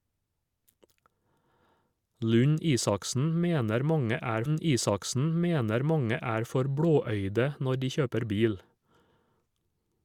Lund-Isaksen mener mange er for blåøyde når de kjøper bil.